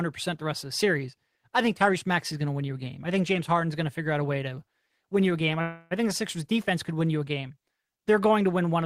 100% the rest of the series, I think Tyrese Maxey's going to win you a game. I think James Harden's going to figure out a way to win you a game. I think the Sixers defense could win you a game. They're going to win one of